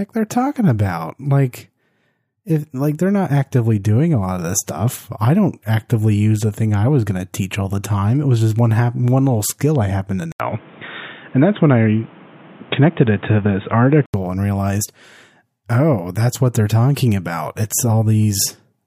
heck they're talking about. Like, if like they're not actively doing a lot of this stuff. I don't actively use the thing I was going to teach all the time. It was just one hap- one little skill I happen to know. And that's when I connected it to this article and realized, oh, that's what they're talking about. It's all these,